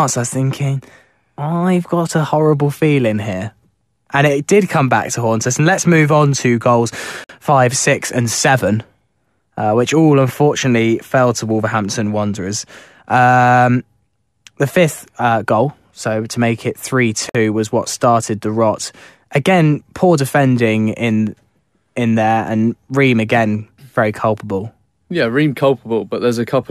I was thinking, I've got a horrible feeling here. And it did come back to haunt us. And let's move on to goals five, six, and seven, uh, which all unfortunately fell to Wolverhampton Wanderers. Um, the fifth uh, goal, so to make it 3 2, was what started the rot. Again, poor defending in in there, and Ream again, very culpable. Yeah, Ream culpable, but there's a couple